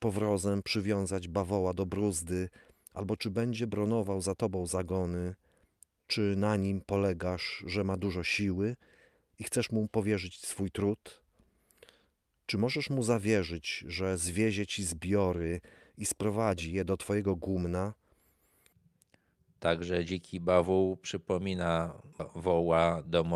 powrozem przywiązać bawoła do bruzdy, albo czy będzie bronował za tobą zagony? Czy na nim polegasz, że ma dużo siły i chcesz mu powierzyć swój trud? Czy możesz mu zawierzyć, że zwiezie ci zbiory i sprowadzi je do twojego gumna? Także dziki bawuł przypomina woła